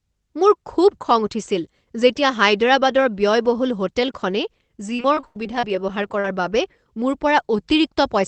মোৰ খুব খং উঠিছিল যেতিয়া হায়দৰাবাদৰ ব্য়য়বহুল হোটেলখনে জিমৰ সুবিধা ব্যৱহাৰ কৰাৰ বাবে মোৰ পৰা অতিৰিক্ত